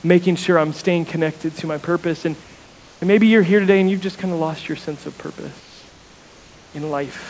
making sure I'm staying connected to my purpose. And, and maybe you're here today and you've just kind of lost your sense of purpose in life.